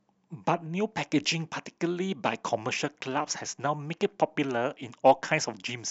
but new packaging particularly by commercial clubs has now make it popular in all kinds of gyms